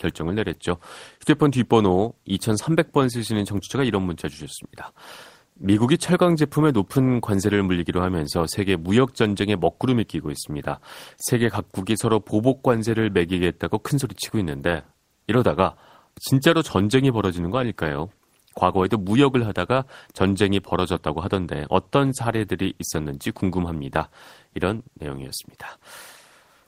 결정을 내렸죠. 휴대폰 뒷번호 2300번 쓰시는 청취자가 이런 문자 주셨습니다. 미국이 철강 제품에 높은 관세를 물리기로 하면서 세계 무역 전쟁에 먹구름이 끼고 있습니다. 세계 각국이 서로 보복 관세를 매기겠다고 큰 소리 치고 있는데 이러다가 진짜로 전쟁이 벌어지는 거 아닐까요? 과거에도 무역을 하다가 전쟁이 벌어졌다고 하던데 어떤 사례들이 있었는지 궁금합니다. 이런 내용이었습니다.